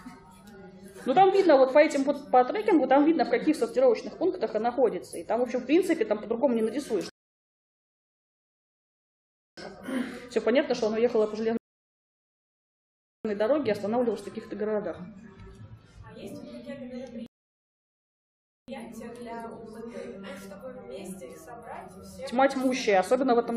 Ну там видно, вот по этим по, по трекингу, там видно, в каких сортировочных пунктах она находится. И там, в общем, в принципе, там по-другому не нарисуешь. Там. Все понятно, что она ехала по железной дороге и останавливалась в каких-то городах. А есть ну, Тьма тьмущая, особенно в этом